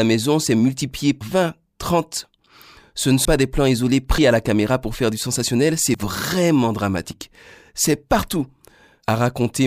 maison s'est multiplié par 20, 30. Ce ne sont pas des plans isolés pris à la caméra pour faire du sensationnel, c'est vraiment dramatique. C'est partout a raconté